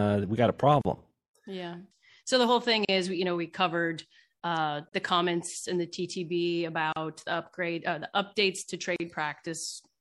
uh, we got a problem. Yeah. So the whole thing is, you know, we covered uh, the comments in the TTB about the upgrade, uh, the updates to trade practice